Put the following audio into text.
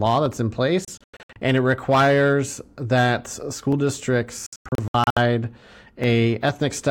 law that's in place, and it requires that school districts provide a ethnic